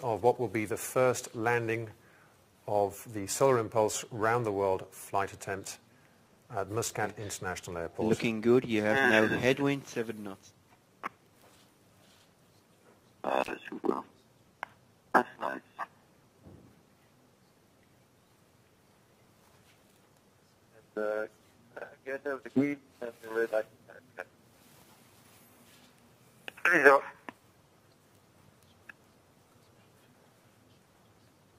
of what will be the first landing of the Solar Impulse round the world flight attempt at Muscat International Airport. Looking good. You have now headwind seven knots. Uh, super. That's nice. uh, uh